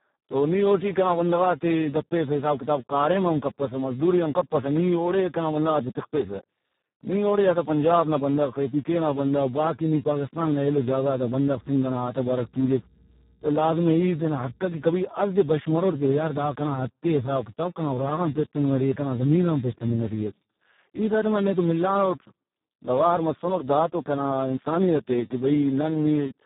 تو نی اوٹی کنا بندغاتے دپیسہ حساب کتاب کاریم ہم کپسہ مزدوری ہم کپسہ نی اوڑے کنا بندغاتے تخپیسہ نی اوڑے ہتہ پنجاب نا بندغ کے پی کے نا بندغ باقی نی پاکستان نا ایلو جاگہ غاتا بندغ سندھ نا ہتہ برک تُولف تو لازمے ای تینا حق ئکہ کبھی اسہ دے بش مروٹ کہ بھئی یار دا کنا حقے حساب کتاب کنا اُراغان پیشتمنگ ٹی اے کنا زمین آن پیشتمنگ ٹی اے۔ ای دا ٹائما نیتو ملانٹ اوار مسُنٹ دا تو کنا انسانیت اے کہ بھئی نن نی